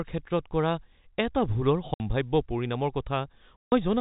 ক্ষেত্ৰত কৰা এটা ভুলৰ সম্ভাব্য পৰিণামৰ কথা মই জনা